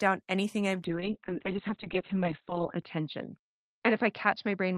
down anything I'm doing and I just have to give him my full attention. And if I catch my brain